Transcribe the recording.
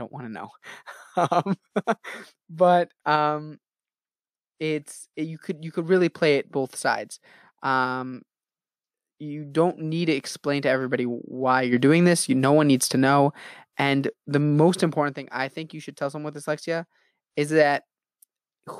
don't want to know. um, but um, it's eh, you could you could really play it both sides. Um, you don't need to explain to everybody why you're doing this. You, no one needs to know. And the most important thing I think you should tell someone with dyslexia is that